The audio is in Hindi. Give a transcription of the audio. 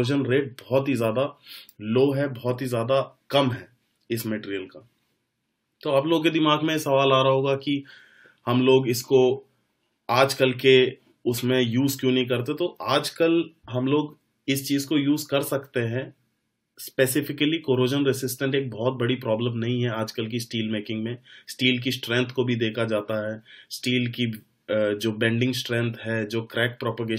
कोरोजन रेट बहुत ही ज़्यादा लो है बहुत ही ज़्यादा कम है इस मटेरियल का तो आप लोगों के दिमाग में सवाल आ रहा होगा कि हम लोग इसको आजकल के उसमें यूज़ क्यों नहीं करते तो आजकल हम लोग इस चीज़ को यूज़ कर सकते हैं स्पेसिफिकली कोरोजन रेसिस्टेंट एक बहुत बड़ी प्रॉब्लम नहीं है आजकल की स्टील मेकिंग में स्टील की स्ट्रेंथ को भी देखा जाता है स्टील की जो बेंडिंग स्ट्रेंथ है जो क्रैक प्रोपोगेशन